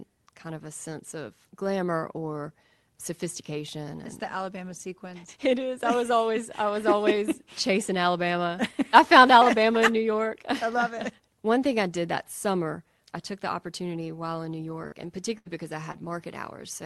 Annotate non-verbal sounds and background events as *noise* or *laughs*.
kind of a sense of glamour or sophistication. It's the Alabama sequence. *laughs* It is. I was always I was *laughs* always chasing Alabama. I found Alabama in New York. I love it. *laughs* One thing I did that summer I took the opportunity while in New York, and particularly because I had market hours. So